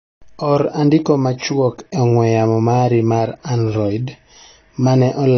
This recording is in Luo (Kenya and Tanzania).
Or andiko machwok e ong'we yamo mari mar anroid mane